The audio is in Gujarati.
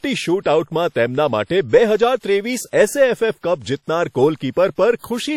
શૂટઆઉટમાં તેમના માટે બે હજાર ત્રેવીસ એસએએફએફ કપ જીતનાર ગોલકીપર પર ખુશીથી